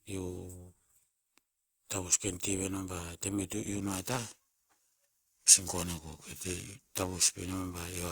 Iu tavus ken ti ve no ba, tem eo to iu no a tah, pasi gon akuk. Eo to iu tavus pino no ba eo